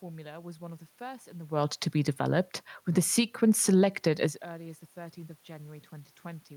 formula was one of the first in the world to be developed, with the sequence selected as early as the 13th of January 2020,